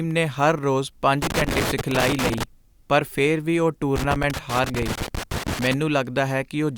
ਨੇ ਹਰ ਰੋਜ਼ ਪੰਜ ਘੰਟੇ ਸਿਖਲਾਈ ਲਈ ਪਰ ਫਿਰ ਵੀ ਉਹ ਟੂਰਨਾਮੈਂਟ ਹਾਰ ਗਈ ਮੈਨੂੰ ਲੱਗਦਾ ਹੈ ਕੀ ਉਹ